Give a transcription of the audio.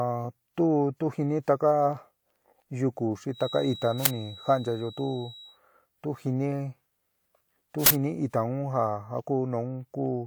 tu tu jinɨ taka yuku xi taka ita nu ni ja'anchayoi tu tu jinɨ tu jinɨ ita un ja ja ku nu ku